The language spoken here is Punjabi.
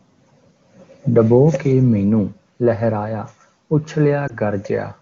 ਡਬੋ ਕੇ ਮੈਨੂੰ ਲਹਿਰਾਇਆ ਉਛਲਿਆ ਗਰਜਿਆ